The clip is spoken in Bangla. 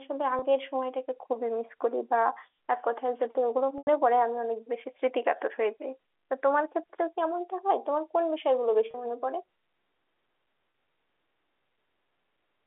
আসলে আগের সময়টাকে খুবই মিস করি বা এক কথায় যদি ওগুলো মনে পড়ে আমি অনেক বেশি স্মৃতিকাতর হয়ে যাই তা তোমার ক্ষেত্রে কেমনটা হয় তোমার কোন বিষয়গুলো বেশি মনে পড়ে